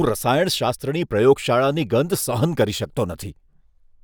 રસાયણશાસ્ત્રની પ્રયોગશાળાની ગંધ સહન કરી શકતો નથી.